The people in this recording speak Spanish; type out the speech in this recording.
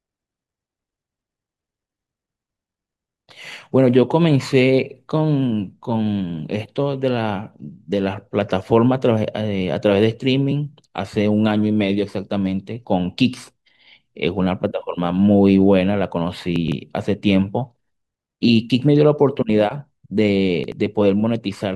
Bueno, yo comencé con, con esto de la, de las plataformas a través, eh, a través de streaming hace un año y medio exactamente con Kix. Es una plataforma muy buena, la conocí hace tiempo. Y Kick me dio la oportunidad de, de poder monetizar